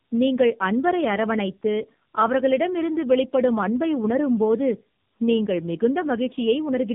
நீங்கள் அன்பரை அரவணைத்து, அவர்களிடமிருந்து வெளிப்படும் அன்பை உணரும்போது நீங்கள் மிகுந்த மகிழ்ச்சியை